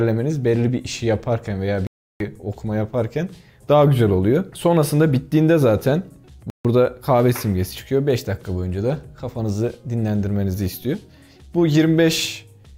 ilerlemeniz belli bir işi yaparken veya bir okuma yaparken daha güzel oluyor. Sonrasında bittiğinde zaten burada kahve simgesi çıkıyor. 5 dakika boyunca da kafanızı dinlendirmenizi istiyor. Bu 25'lik